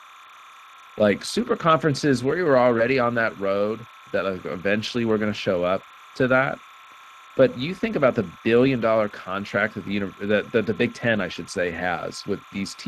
Like super conferences where you were already on that road that like eventually we're going to show up to that. But you think about the billion dollar contract that the that, that the Big Ten, I should say, has with these